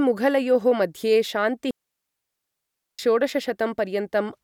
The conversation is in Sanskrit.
मुघलयोः मध्ये शान्तिः षोडशशतं पर्यन्तम्